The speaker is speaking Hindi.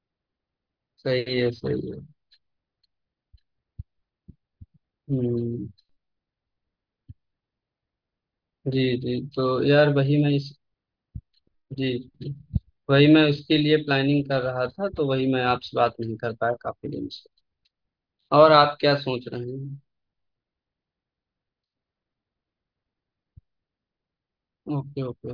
सही है सही है हम्म जी जी तो यार वही मैं इस जी जी, वही मैं उसके लिए प्लानिंग कर रहा था तो वही मैं आपसे बात नहीं कर पाया काफी दिन से और आप क्या सोच रहे हैं ओके ओके